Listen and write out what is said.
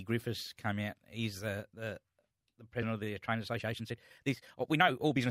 Griffiths came out, he's the, the the president of the Trainers Association said, "This oh, we know all businesses